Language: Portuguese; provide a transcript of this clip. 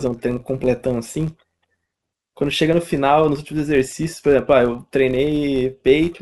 um treino completão assim. Quando chega no final, nos últimos exercícios, por exemplo, ah, eu treinei peito,